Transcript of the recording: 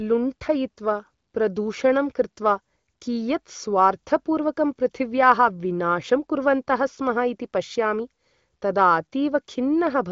लुण्ठयित्वा प्रदूषणं कृत्वा कियत् स्वार्थपूर्वकं पृथिव्याः विनाशं कुर्वन्तः स्मः इति पश्यामि तदा अतीव खिन्नः